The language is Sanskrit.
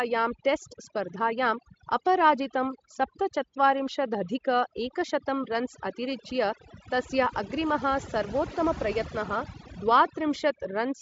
टेस्ट् स्पर्धायां अपराजितं सप्तचत्वारिंशदधिक एकशतं रन्स् अतिरिच्य, तस्य अग्रिमः सर्वोत्तमप्रयत्नः द्वात्रिंशत् रन्स्